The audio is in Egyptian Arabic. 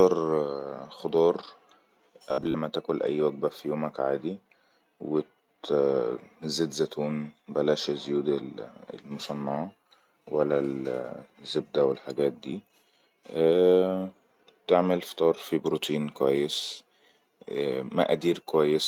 خضار ئبل م تاكل اي اكلة في يومك عادي وت-زيت زتون بلا ش زيوت ءء المشمعة ولاالزبده والحاجات دي تعمل فطار في بروتين كويس مقدير كويسة